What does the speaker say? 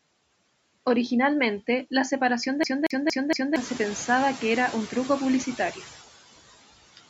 Originalmente, la separación de se pensaba que era un truco publicitario.